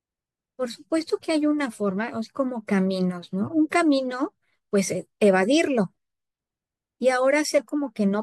Por supuesto que hay una forma, o sea, como caminos, ¿no? Un camino, pues e- evadirlo y ahora hacer como que no